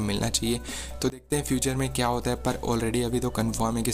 मिलना चाहिए तो देखते हैं फ्यूचर में क्या होता है पर ऑलरेडी अभी तो कन्फर्म है कि